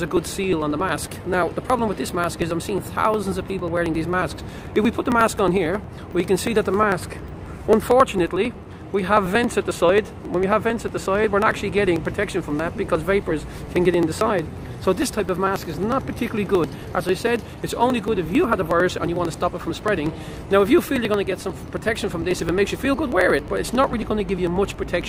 a good seal on the mask. Now, the problem with this mask is I'm seeing thousands of people wearing these masks. If we put the mask on here, we can see that the mask, unfortunately, we have vents at the side. When we have vents at the side, we're not actually getting protection from that because vapors can get in the side. So this type of mask is not particularly good. As I said, it's only good if you had a virus and you want to stop it from spreading. Now, if you feel you're going to get some protection from this, if it makes you feel good, wear it. But it's not really going to give you much protection